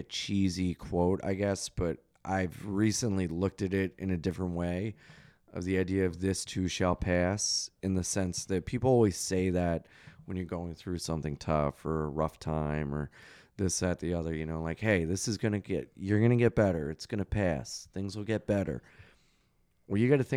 cheesy quote i guess but i've recently looked at it in a different way of the idea of this too shall pass in the sense that people always say that when you're going through something tough or a rough time or this, at the other, you know, like, hey, this is going to get, you're going to get better. It's going to pass. Things will get better. Well, you got to think